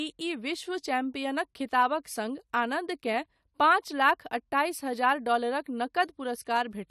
विश्व चैंपियनक खिताबक सङ्ग आनन्दकेँ पाँच लाख अठाइस हजार डॉलरक नकद पुरस्कार